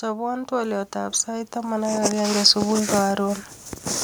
Chobwo twoliotab sait taman ak agenge subui karon